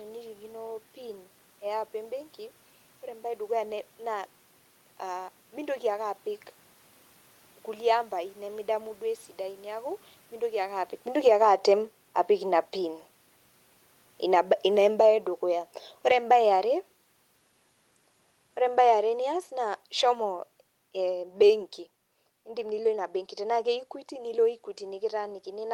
tenirikino PIN eh app ebenki, ore ebae edukuya naa mintoki ake apik kulie ambai nimidamu duo esidai. Neeku, mintoki ake apik. Mintoki ake atem apik ina PIN. Ina ebae edukuya. Ore ebae eare, ore ebae eare nias naa shomo benki. Idim nilo ina benki tenaa ke Equity nilo Equity nikitaaniki. Ninap